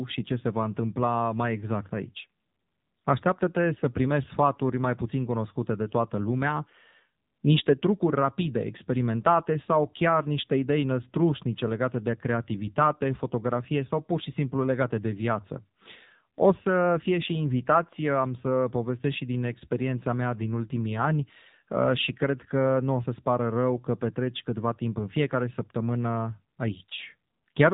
și ce se va întâmpla mai exact aici. Așteaptă-te să primești sfaturi mai puțin cunoscute de toată lumea, niște trucuri rapide experimentate sau chiar niște idei năstrușnice legate de creativitate, fotografie sau pur și simplu legate de viață. O să fie și invitați, am să povestesc și din experiența mea din ultimii ani uh, și cred că nu o să spară rău că petreci câteva timp în fiecare săptămână aici. Chiar